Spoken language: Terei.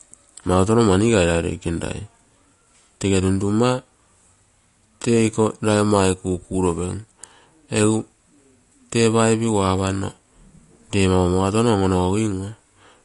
mautou mani tege tuntuma teiko raigomma aike kukuropumitepaipigu, apanno ree mau iko tono on-onoginne